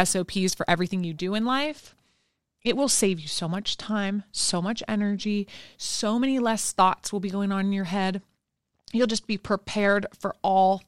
SOPs for everything you do in life. It will save you so much time, so much energy, so many less thoughts will be going on in your head. You'll just be prepared for all